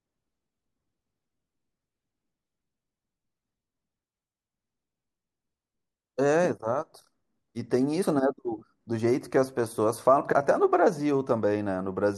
É, exato. E tem isso, né, do, do jeito que as pessoas falam, porque até no Brasil também, né? No